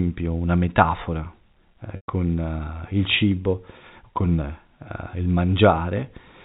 una metafora eh, con eh, il cibo, con eh, il mangiare,